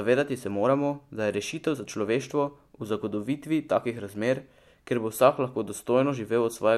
Zavedati se moramo, da je rešitev za človeštvo v zagotovitvi takih razmer, kjer bo vsak lahko dostojno živel od svojega